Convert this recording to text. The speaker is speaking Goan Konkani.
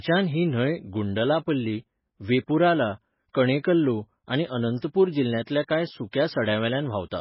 थंयच्यान ही न्हंय गुंडलापल्ली, वेपुराला, कणेकल्लु आनी अनंतपूर जिल्ल्यांतल्या कांय सुक्या सड्यांवेल्यान व्हांवता.